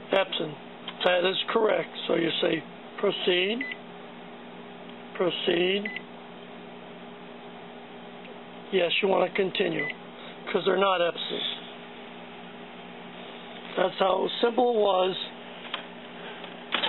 Epson. That is correct. So you say, proceed, proceed. Yes, you want to continue, because they're not Epson. That's how simple it was